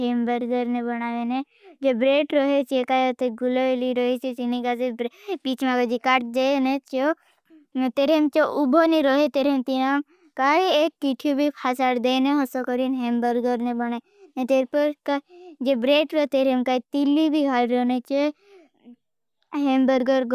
हेम्बरगर ने बना लेने जो ब्रेड रहे छे। का गुलेली रहे तीन इकाजल बीच में काजल काट जाए। ना जो तेरे उभी नही रहे। तेरे काई एक किटी भी फसाद देने। ऐसा करीन हेम्बरगर ने बनाया। तेरे पर जो ब्रेड का तिल्ली भी हराना चाहिए। हेम्बरगर